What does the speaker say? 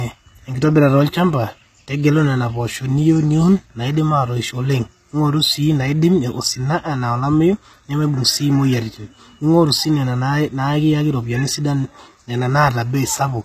enkitobirata olchamba; tegela nena poosho niyieu niun naaidim aatoisho oleng, ng'oru sii naaidim osina enaa elameyu nemeibung sii imweyiaritin, ning'oru sii nena nikiyaki iropiyiani sidan nena naata bei sapuk